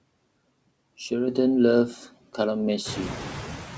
Sheridan loves